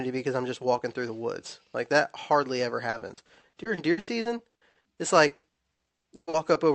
because I'm just walking through the woods. Like that hardly ever happens. During deer season, it's like you walk up over